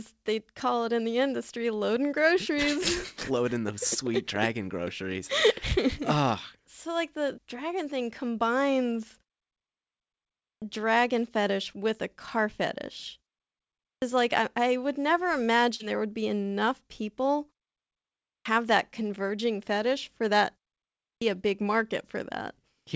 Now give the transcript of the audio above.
they call it in the industry, loading groceries. loading the sweet dragon groceries. Ugh. So like the dragon thing combines dragon fetish with a car fetish is like I, I would never imagine there would be enough people have that converging fetish for that be a big market for that.